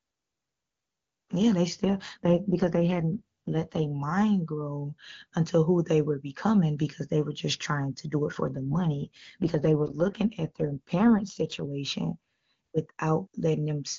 Yeah, they still they because they hadn't let their mind grow until who they were becoming because they were just trying to do it for the money because they were looking at their parents' situation without letting